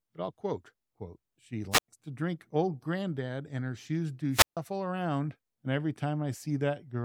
but I'll quote. Quote, she likes to drink old granddad and her shoes do shuffle around. And every time I see that girl,